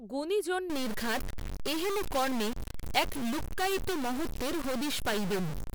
গুণিজন নির্ঘাত এহেন কর্মে, এক, লুক্কায়িত মহত্ত্বের হদিশ পাইবেন